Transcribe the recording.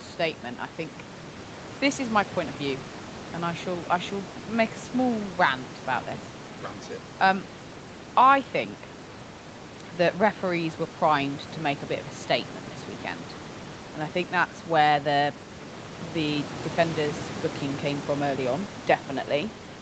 statement. I think this is my point of view, and I shall I shall make a small rant about this. rant it. Um, I think that referees were primed to make a bit of a statement this weekend. And I think that's where the the defenders booking came from early on, definitely,